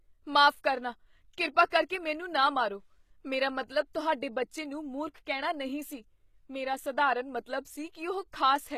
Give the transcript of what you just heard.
ਮਾਫ਼ ਕਰਨਾ, ਕਿਰਪਾ ਕਰਕੇ ਮੈਨੂੰ ਨਾ ਮਾਰੋ। ਮੇਰਾ ਮਤਲਬ ਤੁਹਾਡੇ ਬੱਚੇ ਨੂੰ ਮੂਰਖ ਕਹਿਣਾ ਨਹੀਂ ਸੀ। ਮੇਰਾ ਸਧਾਰਨ ਮਤਲਬ ਸੀ ਕੀ ਉਹ ਖ਼ਾਸ